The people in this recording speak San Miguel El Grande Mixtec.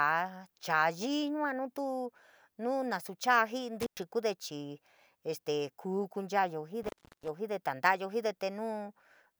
chaa chaa yii yua nu tuu nu nasu chaa jii ntíxí kude chii este, kuu kunchayo jide, jude tandayo jide te, nu